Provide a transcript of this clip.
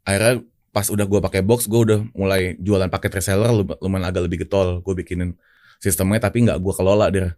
akhirnya pas udah gue pakai box, gue udah mulai jualan paket reseller lumayan agak lebih getol. Gue bikinin sistemnya tapi gak gue kelola deh.